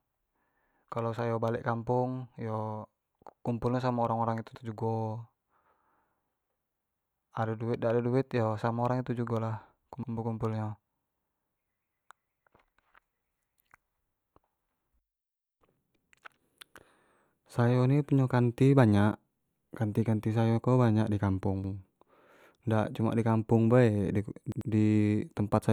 kalo sayo balek kampung yo kumpul nyo samo orang orang tu jugo ado duit dak ado duit yo samo orang-orang tu jugo lah kumpul kumpul nyo sayo ni punyo kanti banyak, kanti kanti sayo ko banyak di kampung dak cuma di kampung bae, di di tempat